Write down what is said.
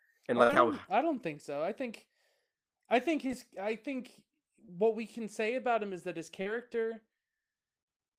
and oh, like well, I how i don't think so i think i think his i think what we can say about him is that his character